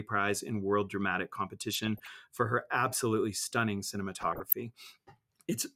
Prize in World Dramatic Competition for her absolutely stunning cinematography. It's